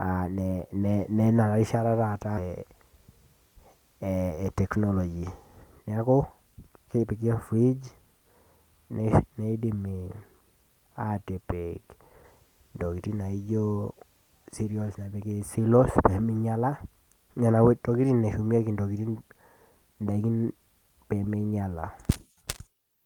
aa nena rishata taata e technology, neaku kepiki olfrij, neidimi aatipik intokitin naijo serials nepiki silos pee meinyala, nena tokitin eshumieki indaiki pee meinyala.